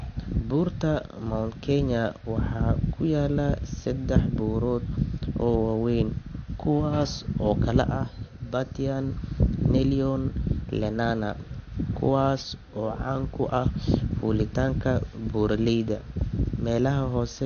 Buurta Mount Kenya waxaa ku yaalla saddex buurood oo waaweyn kuwaasoo kala ah Batian, Nelion iyo Lenana, kuwaas oo caan ku ah fuulitaanka buuraleyda. Meelaha hoose